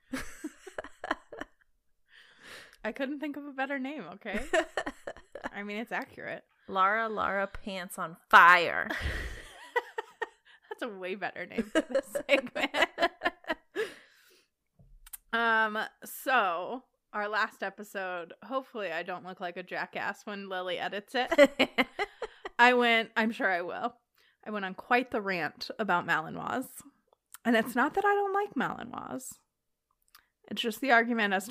I couldn't think of a better name, okay? I mean, it's accurate. Lara Lara Pants on Fire. That's a way better name for this segment. um, so our last episode, hopefully I don't look like a jackass when Lily edits it. I went, I'm sure I will. I went on quite the rant about Malinois. And it's not that I don't like Malinois. It's just the argument as